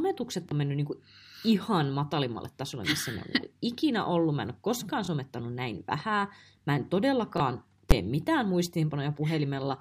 sometukset on mennyt niinku ihan matalimmalle tasolle, missä ne on niinku ikinä ollut. Mä en ole koskaan somettanut näin vähän. Mä en todellakaan tee mitään muistiinpanoja puhelimella.